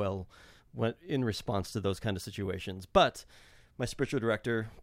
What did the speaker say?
well when, in response to those kind of situations. But my spiritual director